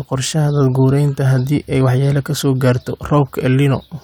qorshe daad-gureynta haddii ay waxyeello ka soo gaarto roobabka El Niño.